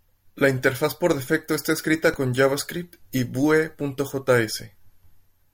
La interfaz por defecto está escrita con Javascript y Vue.js.